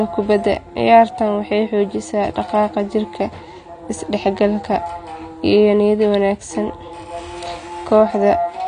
kubadda ciyaartan waxay xoojisaa dhaqaaqa jirka isdhexgalka iyo niyad wanaagga